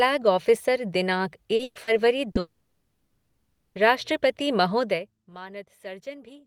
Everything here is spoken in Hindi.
फ़्लैग ऑफिसर दिनांक एक फरवरी दो राष्ट्रपति महोदय मानद सर्जन भी